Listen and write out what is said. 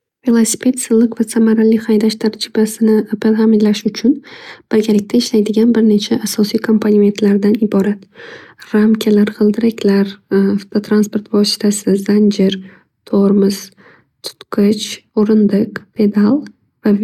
Velosiped silliq va samarali haydash tajribasini ta'minlash uchun birgalikda ishlaydigan bir necha asosiy kompanimentlardan iborat, ramkalar g'ildiraklar, avtotransport vositasi, zanjir, tormoz, tutqich, o'rindiq, pedal va